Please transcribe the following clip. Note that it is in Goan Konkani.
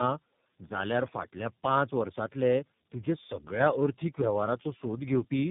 जाल्यार फाटल्या पांच वर्सांतले तुज्या सगळ्या अर्थीक वेव्हाराचो सोद घेवपी